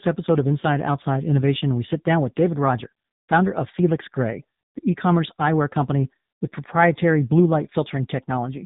episode of Inside Outside Innovation, we sit down with David Roger, founder of Felix Gray, the e commerce eyewear company with proprietary blue light filtering technology.